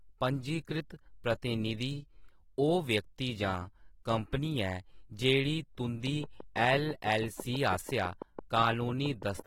पंजीकृत प्रतिनिधि ओह् व्यक्ति जां कंपनी ऐ जेह्‌ड़ी तुं`दी ऐल्लऐल्लसी आसेआ कनूनी